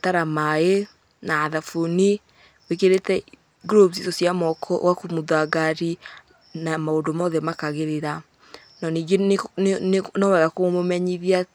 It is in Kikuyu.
maĩ, na thabuni wĩkĩrĩte gloves icio cia moko, ũgakumutha ngari na maũndũ mothe makagĩrĩra. Na ningĩ nĩwega kũmũmenyithia